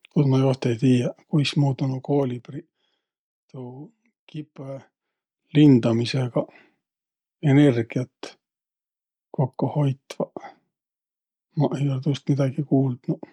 Tuud ma joht ei tiiäq, kuismuudu nuuq koolibriq tuu kipõ lindamisõgaq energiät kokko hoitvaq. Maq ei olõq tuust midägi kuuldnuq.